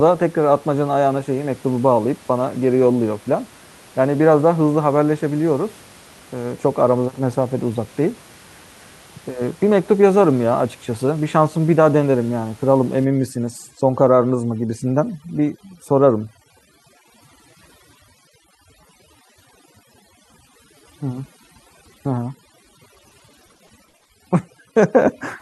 da tekrar atmacanın ayağına şeyi mektubu bağlayıp bana geri yolluyor filan. Yani biraz daha hızlı haberleşebiliyoruz. Ee, çok aramızdaki mesafede uzak değil. Ee, bir mektup yazarım ya açıkçası. Bir şansım bir daha denerim yani. Kralım emin misiniz? Son kararınız mı gibisinden bir sorarım. Hı hı. Hı hı.